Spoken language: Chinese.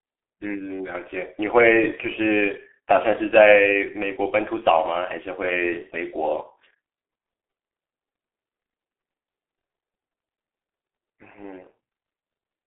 嗯，了解。你会就是打算是在美国本土找吗？还是会回国？嗯，